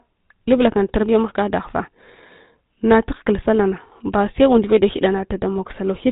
lublaka un tarbiya mahga daghifah natughugul sallah nad mbaz basz unde daghiɗanata ɗamog sallu